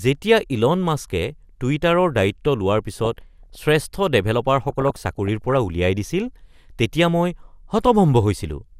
যেতিয়া ইলন মাস্কে টুইটাৰৰ দায়িত্ব লোৱাৰ পিছত শ্ৰেষ্ঠ ডেভেলপাৰসকলক চাকৰিৰ পৰা উলিয়াই দিছিল, তেতিয়া মই হতভম্ব হৈছিলোঁ।